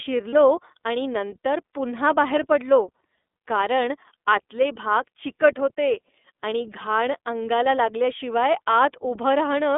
शिरलो आणि नंतर पुन्हा बाहेर पडलो, कारण आतले भाग चिकट होते आणि घाण अंगाला लागल्याशिवाय आत उभं राहणं